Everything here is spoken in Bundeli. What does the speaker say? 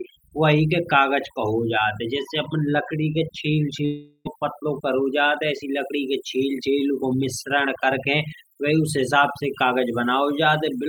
वही के कागज कहो जात है। जिसे आपन लड़की कहे छिल छिल बिलकुल पतलो करो जात है। ईएसआई लड़की को छिल छिल कर मिश्रन कर के वही हिसाब से कागज बनाओ जात है।